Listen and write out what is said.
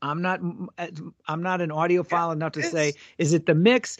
I'm not, mm, uh, I'm not an audiophile yeah, enough to say, is it the mix?